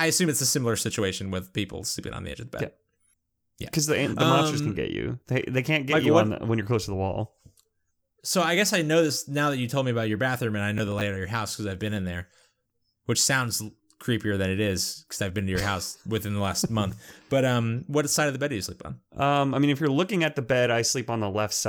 I assume it's a similar situation with people sleeping on the edge of the bed. Yeah, because yeah. the, the monsters can um, get you. They they can't get like you what, the, when you're close to the wall. So I guess I know this now that you told me about your bathroom, and I know the layout of your house because I've been in there, which sounds creepier than it is because I've been to your house within the last month. But um, what side of the bed do you sleep on? Um, I mean, if you're looking at the bed, I sleep on the left